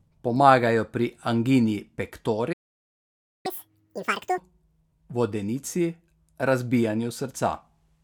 Pomagajo pri angini pektoris, infarktu, vodenici, razbijanju srca.